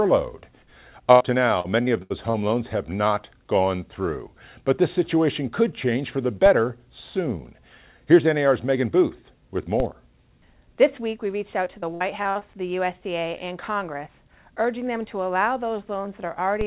furloughed. Up to now, many of those home loans have not gone through. But this situation could change for the better soon. Here's NAR's Megan Booth with more. This week, we reached out to the White House, the USDA, and Congress, urging them to allow those loans that are already